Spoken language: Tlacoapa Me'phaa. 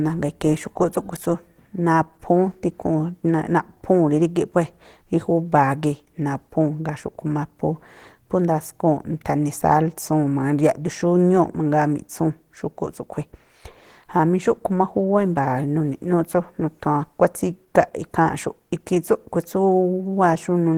jngáa̱ ikhiin xu̱kúꞌ tsúꞌkhui̱ tsú naphúún tikhuun, naꞌphuu̱n rí rígíꞌ puée̱, rí júba̱a gii̱ naphúu̱, jngáa̱ xúꞌkhui̱ má phú phú ndaskuu̱nꞌ mi̱tha̱ni̱ sálsuu̱n jma̱a yaꞌduxúñúu̱ꞌ mangaa miꞌtsúu̱n xu̱kúꞌ tsúꞌkhui̱. Jamí xúꞌkhui̱ má júwá, nu̱ni̱ꞌnúúꞌ tsú nu̱thu̱un akuáán tsígaꞌ ikháa̱nꞌxu̱ꞌ. Ikhii tsúꞌkhui̱ tsú wáa̱ xú